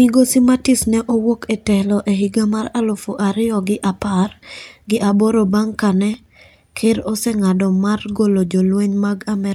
Migosi Mattis ne owuok e telo e higa mar aluf ariyo gi apar gi aboro bang' kane ker oseng'ado mar golo jolweny mag Amerka